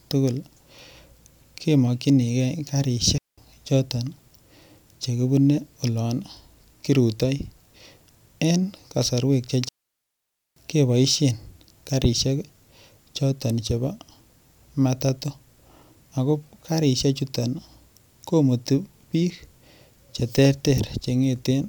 tugul kemokchinigei karishek choton chekibune olon kirutoi en kosorwek che keboishen karishek choton chebo matatu ako karishek choton koimutik biik che ter ter chengeten